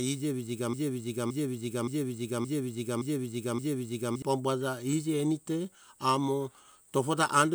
iji vi jigama pambaza iji emi te amo tofo ta hande